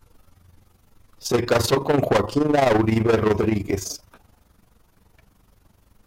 Se casó con Joaquina Uribe Rodríguez.